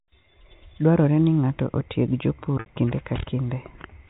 Dwarore ni ng'ato otieg jopur kinde ka kinde.